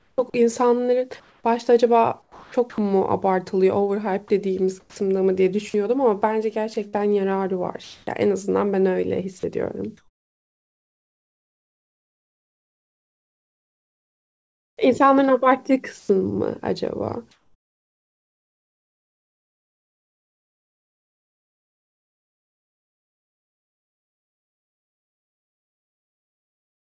çok insanların Başta acaba "Ah, çok mu abartılıyor, overhype dediğimiz kısımda mı diye düşünüyordum ama bence gerçekten yararı var. Ya en azından ben öyle hissediyorum. İnsanların abarttığı kısım mı acaba?